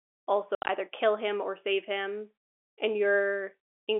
also either kill him or save him. And your